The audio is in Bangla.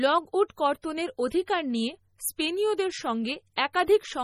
লগউড কর্তনের অধিকার নিয়ে স্পেনীয়দের সঙ্গে একাধিক